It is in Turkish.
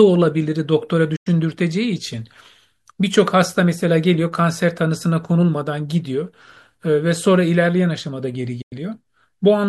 olabilir doktora düşündürteceği için. Birçok hasta mesela geliyor kanser tanısına konulmadan gidiyor e, ve sonra ilerleyen aşamada geri geliyor. Bu